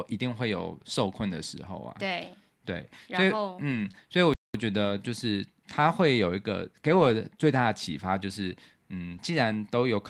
一定会有受困的时候啊。对对，所以嗯，所以我觉得就是他会有一个给我的最大的启发就是，嗯，既然都有可